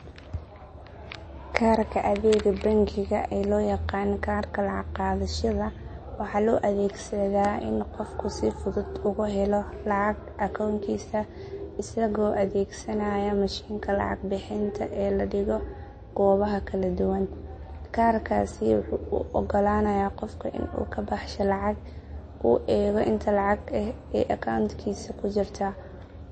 Karka adeega bangiga ee loo yaqaan karka lacag qaadashada waxaa loo adeegsadaa in qofku si fudud uga helo lacagta akoonkiisa isagoo adeegsanaya mashiinka lacag bixinta ee la dhigo goobaha kala duwan. Karkaasi wuxuu u oggolaanayaa qofka in uu ka baxsho lacag, uu eego inta lacag ah ee akoonkiisa ku jirta,